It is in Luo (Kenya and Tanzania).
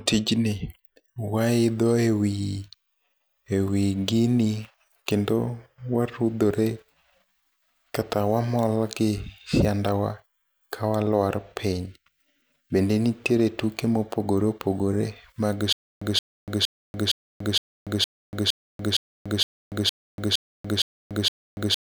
tijni, waidho ewii ewii gini, kendo warudhore kata wamol gi siandawa ka walwar piny, bende nitiere tuke mopogore opogore mag